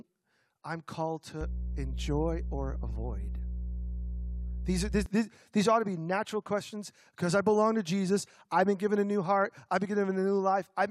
I'm called to enjoy or avoid? These, are, these, these, these ought to be natural questions because I belong to Jesus. I've been given a new heart. I've been given a new life. I've